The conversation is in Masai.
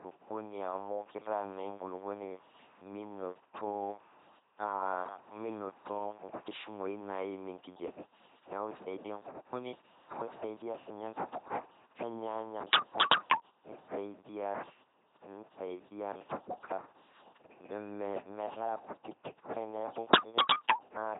enkulukuoni amu kitaa naa enkulukuoni minoto nkuti shimoi naim enkijape neaku kisaidia enkulukuoni amu kisidia sinye ntapuka amu kenya ntapuka nisaidia ntapuka metaa kutitik, ore eneaku kutitik na